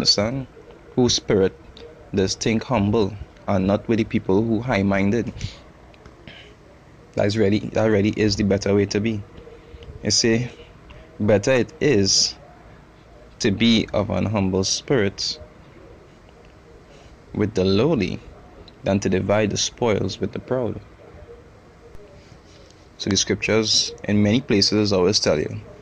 understand? Whose spirit does think humble and not with the people who high minded. That's really that really is the better way to be. You see, better it is to be of an humble spirit with the lowly than to divide the spoils with the proud. So the scriptures in many places always tell you